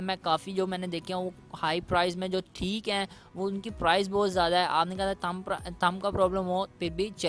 ہے کافی جو میں نے دیکھے ہیں وہ ہائی پرائز میں جو ٹھیک ہیں وہ ان کی پرائز بہت زیادہ ہے آپ نے کہا تھم کا پرابلم ہو پھر بھی